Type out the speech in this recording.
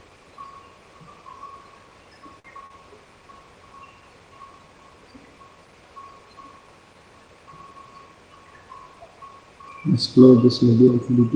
explore this module to detail